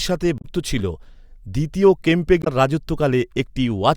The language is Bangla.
সাথে যুক্ত ছিল , দ্বিতীয় কেম্পেগৌড়ার রাজত্বকালে একটি